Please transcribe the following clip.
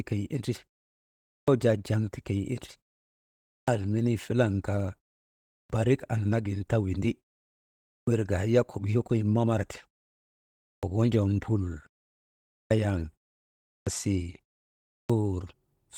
keyi indri, toojaa jaŋ ti keyi indri, ahal menii filan kaa barik annagin ta windi, wirka hiya kok yokoyin mamarte, kok wojoo mbul, kayaŋ, asii, tuur,